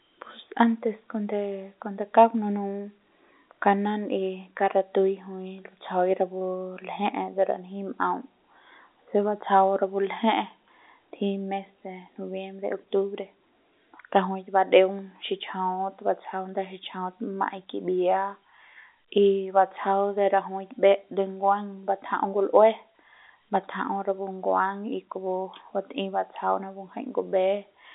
pus antes kuande kuande kaung nunum kanan y kauk ratui jui lutsjaui rapu lje'e de ranji m'au se batsjau rapu lje'e ranji mes de noviembre, octubre rajuik badeung xichjaut batsjau nda xichjaut ma'ai kimbia y batsjau de rajuik mbé de nguang batjau'au ngul'ue batja'au rapu nguang y kupu batei batsjau napu ngjai ngumbe